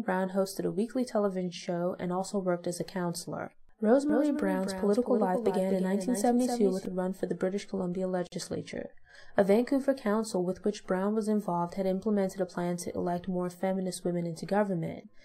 Brown hosted a weekly television show and also worked as a counselor. Rosemary Brown's political life began in 1972 with a run for the British Columbia legislature. A Vancouver council with which Brown was involved had implemented a plan to elect more feminist women into government.